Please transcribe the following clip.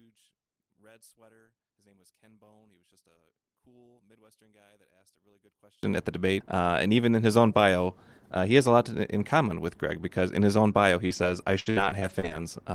huge red sweater. His name was Ken Bone. He was just a cool Midwestern guy that asked a really good question at the debate. Uh, and even in his own bio, uh, he has a lot to, in common with Greg because in his own bio he says, "I should not have fans, uh,